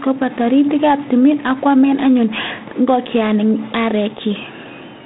kobwa taritik ab tumin akwamen anyun ingokian arek chik